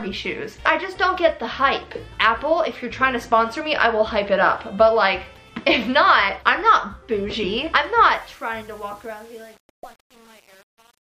shoes. I just don't get the hype. Apple, if you're trying to sponsor me, I will hype it up. But like, if not, I'm not bougie. I'm not trying to walk around and be like flexing my AirPods.